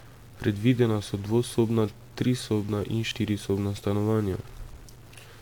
Predvidena so dvosobna, trisobna in štirisobna stanovanja.